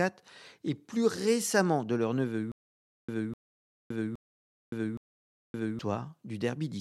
et plus récemment de leur neveu l'histoire du derby